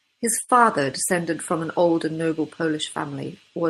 His father, descended from an old and noble Polish family, was